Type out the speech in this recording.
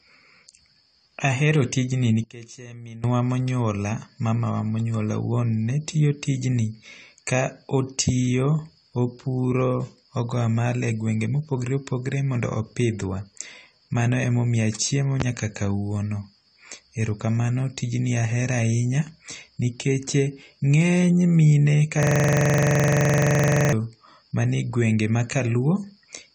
Ahero tijni nikech minwa ma onyuola, mamawa ma onyuola owuon ne tiyo tijni ka otiyo, opuro ogo amal e gwenge' ma opogore opogore mondo opithwa, mano e ma omiya chiemo nyaka kawuono, erokamano tijni ahero ahinya nikeche nge'ny mine manie gwege' makaluo